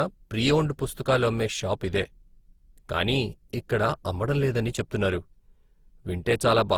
Pre owned పుస్తకాలు అమ్మే shop ఇదే, కానీ ఇక్కడ అమ్మడం లేదని చెబుతున్నారు. వింటే చాలా